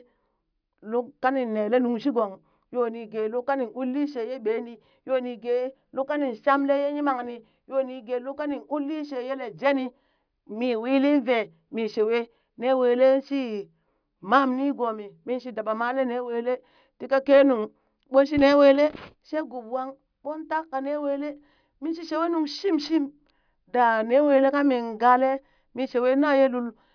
luk kanin nele nungshigong yoo ni gee lukka nin ulin she yee ɓemii, yoo ni gee lukkanin shamlee ye yimangni, yoo ni gee lukka ni uli shee yele jeni mi uli vee mii shewee nee welee shii mam niigoo mii, mii shi dabamalee ne wele tikeknuu ɓong shi nee wele shee guub wang ɓon taaka ne welee, min shi shewe nuŋ shimshim, daa nee welee kami galee min shewee na ye lul